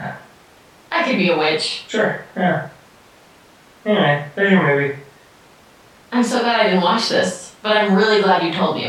I could be a witch. Sure. Yeah. Anyway, there's your movie. I'm so glad I didn't watch this, but I'm really glad you told me